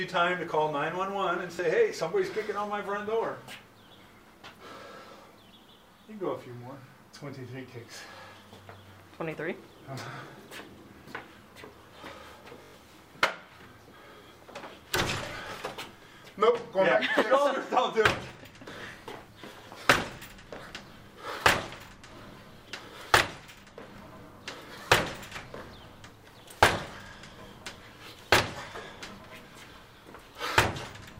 you time to call 911 and say, hey, somebody's kicking on my front door. You can go a few more. 23 kicks. 23? nope, going yeah. back. don't do it.